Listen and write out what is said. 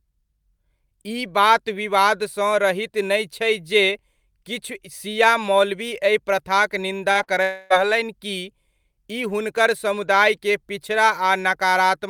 ई बात विवाद सँ रहित नै छै जे किछु शिया मौलवी एहि प्रथाक निन्दा करैत कहलनि कि 'ई हुनकर समुदाय के पिछड़ा आ नकारात्मक